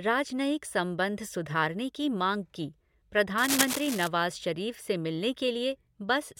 राजनयिक संबंध सुधारने की माँग की, प्रधानमंत्री नवाज़ शरीफ़ से मिलने के लिए बस